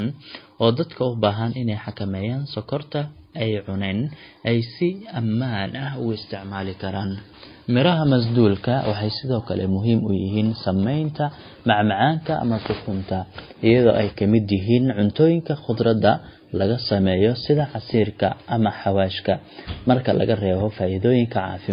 oo dadka u baahan inay xakameeyaan sonkorta ay cuneen ay si ammaan ah ugu isticmaali karaan. Miraha masduulka waxay sidoo kale muhiim u yihiin sameynta macmacaanka ama suxuunta, iyadoo ay ka mid yihiin cuntooyinka khudrada laga sameeyo sida casiirka ama xawaashka. Marka laga reebo faa’iidooyinka caafimaad,